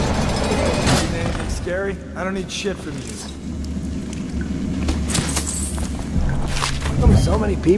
I don't need shit from you. How come so many people